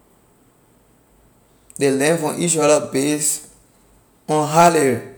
ley learn from each other base on how ley